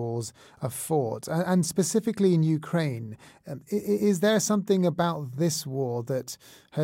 wars are fought? And specifically in Ukraine, um, is there something about this war that